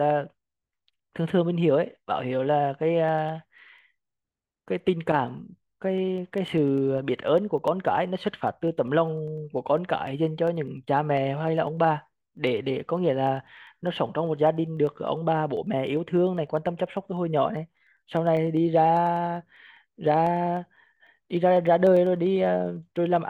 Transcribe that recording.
là thường thường mình hiểu ấy bảo hiểu là cái à, cái tình cảm cái cái sự biết ơn của con cái nó xuất phát từ tấm lòng của con cái dành cho những cha mẹ hay là ông bà để để có nghĩa là nó sống trong một gia đình được ông bà bố mẹ yêu thương này quan tâm chăm sóc từ hồi nhỏ này sau này đi ra ra đi ra ra đời rồi đi ờ, rồi làm